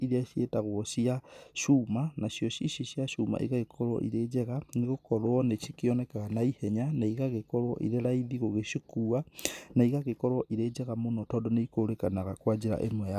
irĩa ciĩtagwo cia cuma, nacio ici cia cuma igagĩkorwo irĩ njega nĩ gũkorwo nĩ cikĩonekaga na ihenya na igagĩkorwo irĩ raithi gũgĩcikua na igagĩkorwo irĩ njega mũno, tondũ nĩ ikũrĩkanaga kwa njĩra ĩmwe ya